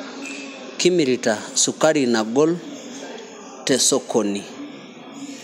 Kimirita sukari nagol tesokoni